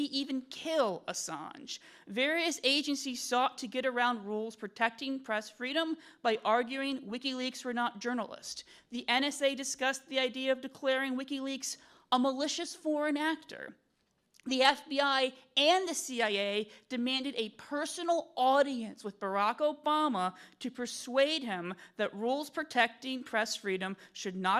even kill Assange. Various agencies sought to get around rules protecting press freedom by arguing WikiLeaks were not journalists. The NSA discussed the idea of declaring WikiLeaks a malicious foreign actor the FBI and the CIA demanded a personal audience with Barack Obama to persuade him that rules protecting press freedom should not